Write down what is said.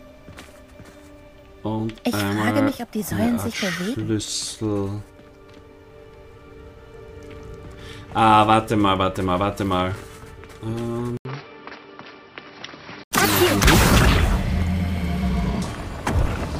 Und ich frage mich, ob die Säulen sich bewegen. Schlüssel. Ah, warte mal, warte mal, warte mal. Ähm.